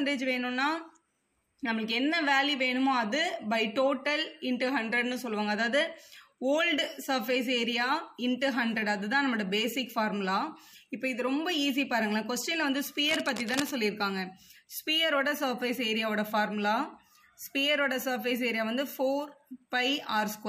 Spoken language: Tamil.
வேணும்னா நம்மளுக்கு என்ன வேல்யூ வேணுமோ அது பை டோட்டல் இன்ட்டு ஹண்ட்ரட்னு சொல்லுவாங்க அதாவது old surface area into hundred அதுதான் நம்மளோட பேசிக் ஃபார்முலா இப்போ இது ரொம்ப ஈஸி பாருங்களேன் கொஸ்டினில் வந்து ஸ்பியர் பற்றி தானே சொல்லியிருக்காங்க ஸ்பியரோட சர்ஃபேஸ் ஏரியாவோட ஃபார்முலா ஸ்பியரோட சர்ஃபேஸ் ஏரியா வந்து ஃபோர் பை ஆர்